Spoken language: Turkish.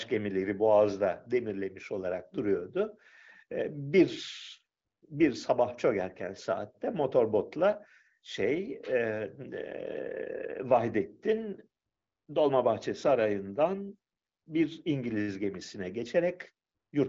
gemileri Boğaz'da demirlemiş olarak duruyordu. Ee, bir bir sabah çok erken saatte motorbotla şey e, e, Vahdettin Dolmabahçe Sarayı'ndan bir İngiliz gemisine geçerek yurt